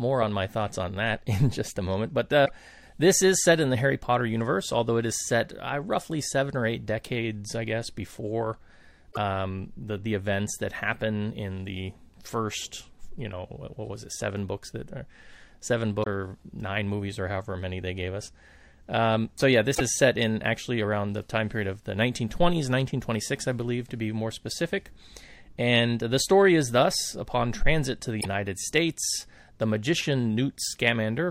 More on my thoughts on that in just a moment. But uh, this is set in the Harry Potter universe, although it is set uh, roughly seven or eight decades, I guess, before um, the, the events that happen in the first you know what was it seven books that are seven books or nine movies or however many they gave us. Um, so yeah, this is set in actually around the time period of the 1920s, 1926, I believe, to be more specific. And the story is thus: upon transit to the United States, the magician Newt Scamander